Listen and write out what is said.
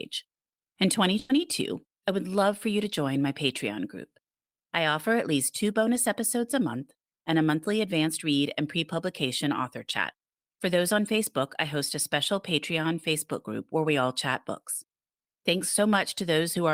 Page. In 2022, I would love for you to join my Patreon group. I offer at least two bonus episodes a month and a monthly advanced read and pre publication author chat. For those on Facebook, I host a special Patreon Facebook group where we all chat books. Thanks so much to those who